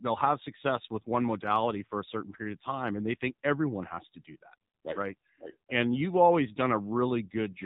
they'll have success with one modality for a certain period of time. And they think everyone has to do that right, right. And you've always done a really good